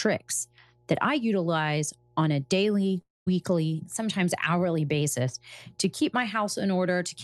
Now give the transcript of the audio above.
tricks that I utilize on a daily, weekly, sometimes hourly basis to keep my house in order, to keep